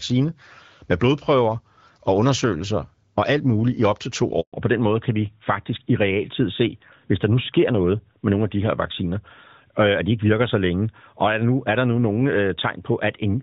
vaccine, med blodprøver og undersøgelser og alt muligt i op til to år. Og på den måde kan vi faktisk i realtid se, hvis der nu sker noget med nogle af de her vacciner, øh, at de ikke virker så længe. Og er der nu, er der nu nogle øh, tegn på, at en,